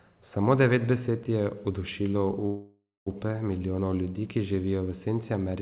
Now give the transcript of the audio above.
Samo devet besed je udušilo upe milijonov ljudi, ki živijo v senci